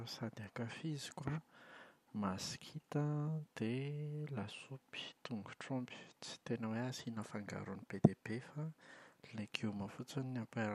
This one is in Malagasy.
sady ankafiziko an: masikita dia lasopy tongotr’omby tsy tena hoe asiana fangarony be dia be fa legioma fotsiny no